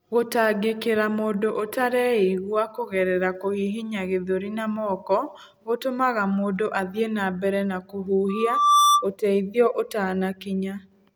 Gũtangĩkĩra mũndũ ũtareigua kũgerera kũhihinya gĩthũri na moko gũtũmaga mũndũ athiĩ na mbere na kũhuhia ũteithio ũtanakinya.